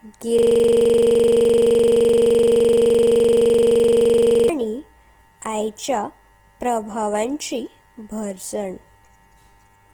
आनी आईचा प्रभावांची भर्सण।